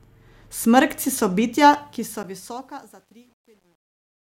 Smrkci so bitja, ki so visoka za tri pedi.